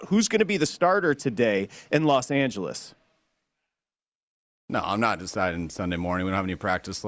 who's going to be the starter today in Los Angeles. No, I'm not deciding Sunday morning. We don't have any practice